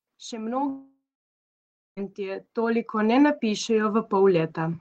Še mnogi študentje toliko ne napišejo v pol leta.